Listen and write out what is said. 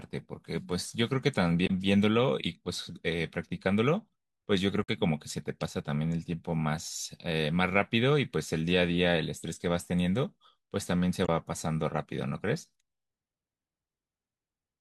porque pues yo creo que también viéndolo y pues eh, practicándolo, pues yo creo que como que se te pasa también el tiempo más, eh, más rápido y pues el día a día, el estrés que vas teniendo, pues también se va pasando rápido, ¿no crees?